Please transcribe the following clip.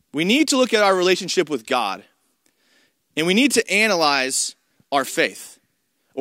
We need to look at our relationship with God and we need to analyze our faith.